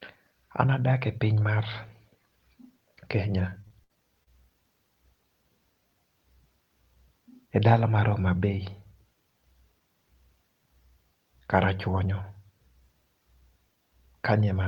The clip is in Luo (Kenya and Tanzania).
An adak e piny mar Kenya e dala mar Homabay karachuonyo kanyo ema